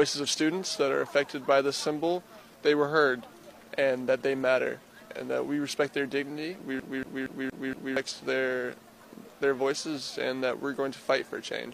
voices of students that are affected by this symbol, they were heard and that they matter and that we respect their dignity, we respect their their voices and that we're going to fight for change.